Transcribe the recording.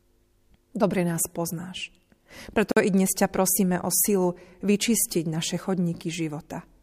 Dobre nás poznáš. Preto i dnes ťa prosíme o silu vyčistiť naše chodníky života.